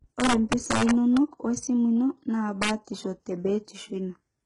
Ore mpisai inonok wesimu ino na batisho te biotisho ino.